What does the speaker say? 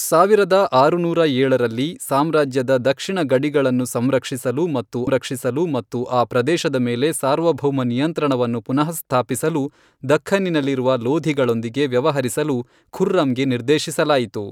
ಸಾವಿರದ ಆರುನೂರ ಏಳರಲ್ಲಿ, ಸಾಮ್ರಾಜ್ಯದ ದಕ್ಷಿಣ ಗಡಿಗಳನ್ನು ಸಂರಕ್ಷಿಸಲು ಮತ್ತು ಆ ಪ್ರದೇಶದ ಮೇಲೆ ಸಾರ್ವಭೌಮ ನಿಯಂತ್ರಣವನ್ನು ಪುನಃಸ್ಥಾಪಿಸಲು ದಖ್ಖನ್ನಿನಲ್ಲಿರುವ ಲೋಧಿಗಳೊಂದಿಗೆ ವ್ಯವಹರಿಸಲು ಖುರ್ರಂ ಗೆ ನಿರ್ದೇಶಿಸಲಾಯಿತು.